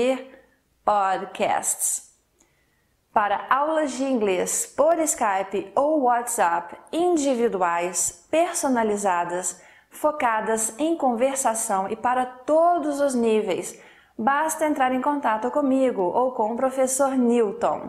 ouvir podcasts para aulas de inglês por Skype ou WhatsApp individuais, personalizadas, focadas em conversação e para todos os níveis. Basta entrar em contato comigo ou com o professor Newton.